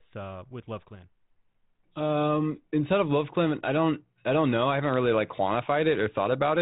uh, with Love Clan. Um, instead of Love Clan, I don't I don't know. I haven't really like quantified it or thought about